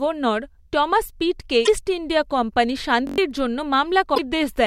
governor Thomas পিটকে East India Company শান্তির জন্য মামলা নির্দেশ